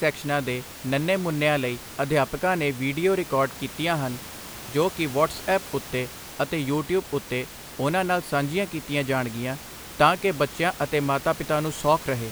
ਸੈਕਸ਼ਨਾਂ ਦੇ ਨੰਨੇ ਮੁੰਨਿਆਂ ਲਈ ਅਧਿਆਪਕਾਂ ਨੇ ਵੀਡੀਓ ਰਿਕਾਰਡ ਕੀਤਆਂ ਹਨ, ਜੋ ਕਿ ਵਟਸ ਐਪ ਉੱਤੇ ਅਤੇ ਯੂ ਟਿਊਬ ਉੱਤੇ ਉਨ੍ਹਾਂ ਨਾਲ ਸਾਂਝੀਆਂ ਕੀਤੀਆਂ ਜਾਣਗੀਆਂ, ਤਾਂ ਕਿ ਬੱਚਿਆਂ ਅਤੇ ਮਾਤਾ ਪਿਤਾ ਨੂੰ ਸੌਖ ਰਹੇ।